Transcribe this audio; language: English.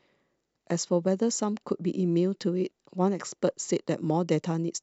as for whether some could be immune to it one expert said more data needs